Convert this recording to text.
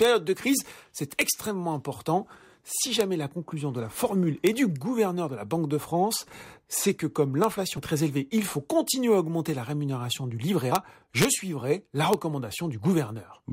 période de crise. C'est extrêmement important si jamais la conclusion de la formule et du gouverneur de la Banque de France, c'est que comme l'inflation est très élevée, il faut continuer à augmenter la rémunération du livret A, je suivrai la recommandation du gouverneur.